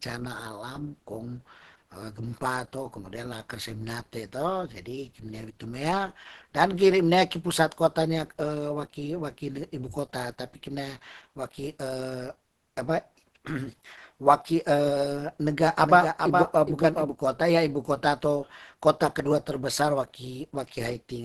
bencana alam kong gempa kong laker seminate to jadi kimener tumea dan girimneki pusat kotane waki waki ibu kota tapi kimnea waki apa waki nega apa ibu, bukan ibu kota ya ibu kota tou kota kedua terbesar waki waki haitingana